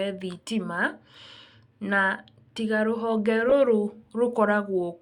thitima, na tiga rũhonge rũrũ rũkoragwo